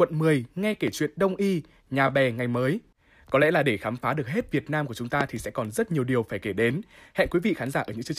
quận 10 nghe kể chuyện Đông Y, Nhà Bè Ngày Mới. Có lẽ là để khám phá được hết Việt Nam của chúng ta thì sẽ còn rất nhiều điều phải kể đến. Hẹn quý vị khán giả ở những chương